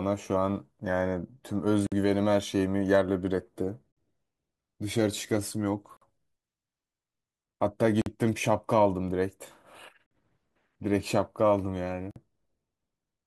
bana. Şu an yani tüm özgüvenim her şeyimi yerle bir etti. Dışarı çıkasım yok. Hatta gittim şapka aldım direkt. Direkt şapka aldım yani.